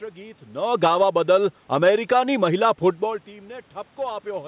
રાષ્ટ્રગીત ન ગાવા બદલ અમેરિકાની મહિલા ફૂટબોલ ટીમને ઠપકો આપ્યો